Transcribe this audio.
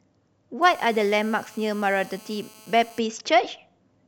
what are the landmarks near Maranatha Baptist Church